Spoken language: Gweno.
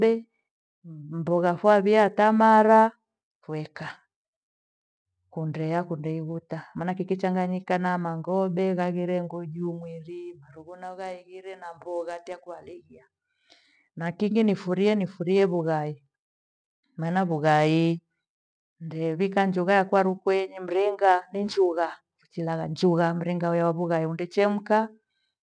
mbogha fawia tamara weka. Kundea kuteivuta maana kikichanganyika na maghobe, ghaghire nguju mwiri marughu naghaighire na mboga takwalijwa. Na kingi nifurie, nifurie vugai. Maana vugai, ningeiwika njuga yakwa rukenyi mringa ni njugha achilala mjugha mringa huya vughai undechemka